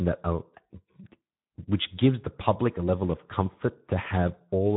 that which gives the public a level of comfort to have all